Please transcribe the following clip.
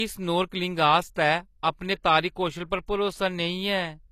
Snorkelling आस्तै अपने तारी- कौशल पर भरोसा नेईं ऐ।